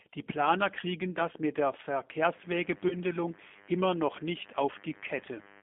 Die Planer kriegen das mit der Verkehrswegebündelung immer noch nicht auf die Kette.